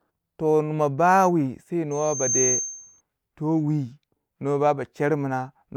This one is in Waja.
toh nuwa bawi sai nuwa ba deh towi nuwa ba ba cher mina,